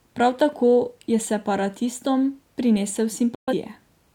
Prav tako je separatistom prinesel simpatije.